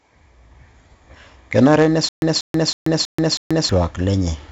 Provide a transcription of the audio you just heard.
kenare nesuj irkituak lenye.